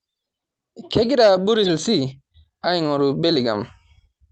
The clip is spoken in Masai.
Kegira borusia Chelisi aing'oru beligam